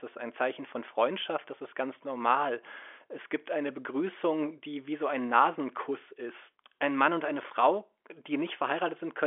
ist ein Zeichen von Freundschaft, das ist ganz normal. Es gibt eine Begrüßung, die wie so ein Nasenkuss ist. Ein Mann und eine Frau, die nicht verheiratet sind, können